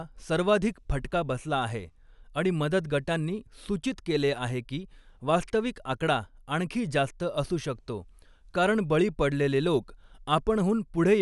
सर्वाधिक फटका बसला आहे आणि मदत गटांनी सूचित केले आहे की वास्तविक आकडा आणखी जास्त असू शकतो, कारण बळी पडलेले लोक आपणहून पुढे